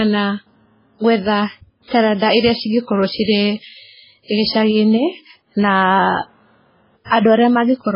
kana gwetha taranda iria cingĩkorwo cirĩ gĩcaginĩ na andũ arĩa mangĩkorwo